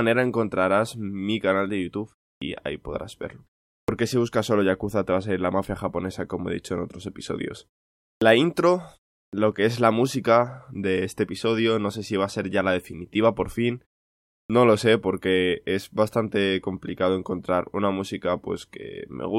manera encontrarás mi canal de YouTube y ahí podrás verlo. Porque si buscas solo Yakuza te va a salir la mafia japonesa, como he dicho en otros episodios. La intro, lo que es la música de este episodio, no sé si va a ser ya la definitiva por fin. No lo sé porque es bastante complicado encontrar una música pues que me